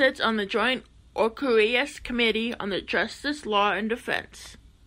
sits on the Joint Oireachtas Committee on Justice, Law and Defence.